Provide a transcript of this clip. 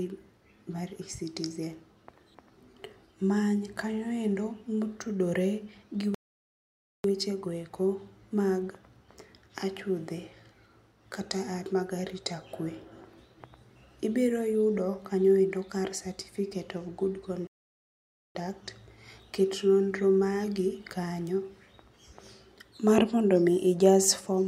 mar e-citizen. Many kanyo endo motudore gi wechego eko mag achudhe kata mag arita kwe. Ibiro yudo kanyo endo ka certificate of good conduct. Ket nonro magi kanyo, mar mondo omi ijas form